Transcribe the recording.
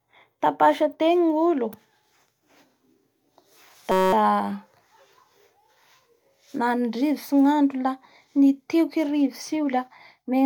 mpianatsy mpangosavy la navadikiny saboketra